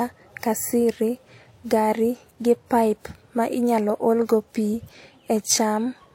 kasiri, gari gi paip ma inyalo olgo pii e cham